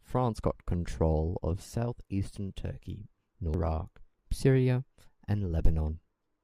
France got control of southeastern Turkey, northern Iraq, Syria and Lebanon.